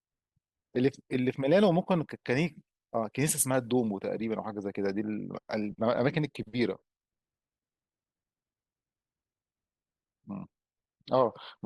اللي في اللي في ميلانو ممكن كان اه كنيسه اسمها الدومو تقريبا او حاجه زي كده دي ال- ال- الاماكن الكبيره اه